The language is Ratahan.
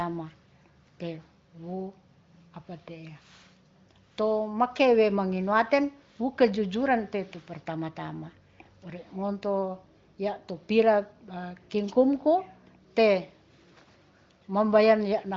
te wu apa te'e to makewe manginuaten wu kejujuran pe tu pertama-tama ore ngonto ya' to pira ki kumku te mbabayan ya'